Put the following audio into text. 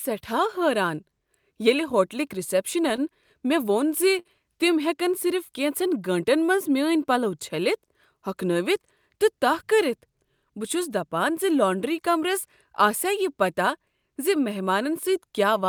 سیٹھا حیران ییٚلہ ہوٹلٕکۍ رسپشنن مےٚ ووٚن ز تم ہیکن صرف کینژن گٲنٹن منز میٲنۍ پلو چھٔلتھ، ہۄکھنٲوتھ تہٕ تہہ کٔرتھ۔ بہٕ چھس دپان ز لانڈری کمرس آسیا یہ پتہ ز مہمانن سۭتۍ کیا